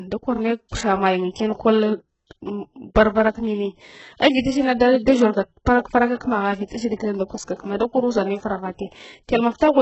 dalorne kushamagung uniien ɓsolmbarbara lumminiai' vlta shidna dashorlca paralpar alsa kumagha ntashia guleng kumsdakuska kumma daksor uzang nefarav abie kyalma vita